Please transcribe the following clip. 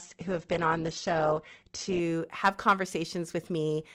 who have been on the show to have conversations with me,